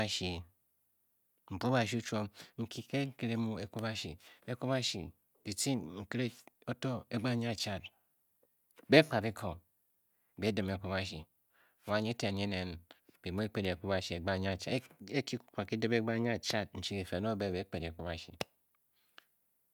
ekwubashi, mbuob ke ditce ekwubashi mbuob kashii chuom nki ke nkere mh ekwubashi ekwu ashi nkere oto egbang nyiachad be e kpa biko beedim ekwubashi wa nyi len nyi nen bi mu kpedeng ekwubashi egbang nyia chad e-e ki kwu kwa kyi dip egbang nyiachad n chi kifen o-obe be e-kped ekwubashi